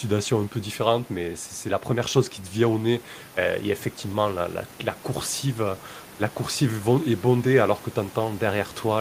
sudation un peu différente, mais c'est la première chose qui te vient au nez. Euh, et effectivement, la, la, la coursive, la est bondée alors que tu entends derrière toi